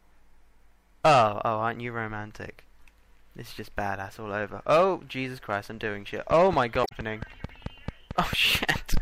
Oh, oh, aren't you romantic? This is just badass all over. Oh, Jesus Christ, I'm doing shit. Oh my god, happening? Oh shit!